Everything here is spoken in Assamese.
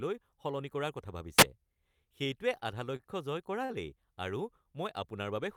সলনি কৰাৰ কথা ভাবিছে। সেইটোৱে আধা লক্ষ্য জয় কৰালেই আৰু মই আপোনাৰ বাবে